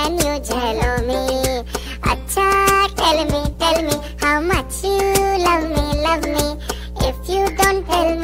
can you झेलो me अच्छा tell me tell me how much you love me love me if you don't tell